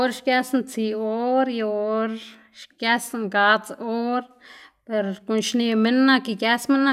xgësná tsiꞌ or, yu or xgësná gadz or per guꞌn xneꞌ minn nak igësma